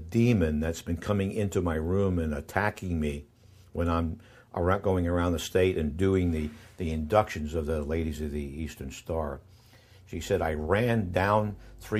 demon that's been coming into my room and attacking me when I'm around, going around the state and doing the, the inductions of the ladies of the Eastern Star. She said, I ran down three